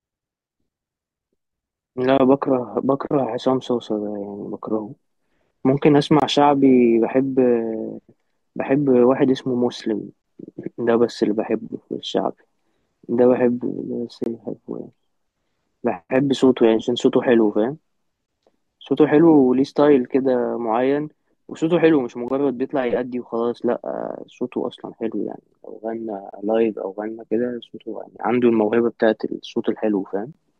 لا بكره بكره عصام صوصة ده يعني بكرهه ممكن أسمع شعبي بحب بحب واحد اسمه مسلم ده بس اللي بحبه في الشعبي ده بحبه ده بس اللي بحبه بحب صوته يعني عشان صوته حلو فاهم صوته حلو وليه ستايل كده معين وصوته حلو مش مجرد بيطلع يأدي وخلاص لا آه، صوته أصلا حلو يعني لو غنى لايف أو غنى كده صوته يعني عنده الموهبة بتاعت الصوت الحلو فاهم